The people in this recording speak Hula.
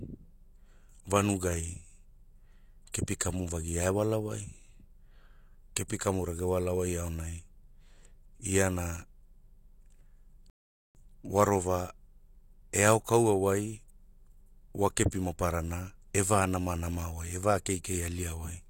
vanugai, kepi kamuvagi ai e wala wai, kepi kamura ge wala wai aonai iana, wa rova, e au kaua wai, wa kepi maparana, e va nama nama wai e va keikei alia wai,